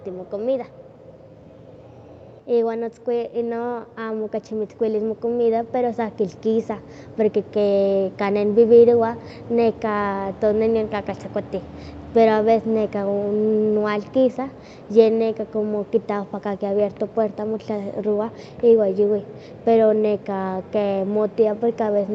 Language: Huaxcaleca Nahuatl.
mocomida. Iwan notzkui inon amo kachi mitzkuilis mocomida pero sah kilkisah, porque ke kan ne nivivirowa nekah, tos ne nion nikakaltzakuatih, pero a veces neka nwalkisa yeh nekan como kitah ompa kahki abierto puerta motlalowah iwan yuwih, pero nekah kimohtia porque a veces